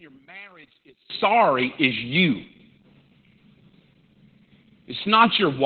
your marriage is sorry is you, it's not your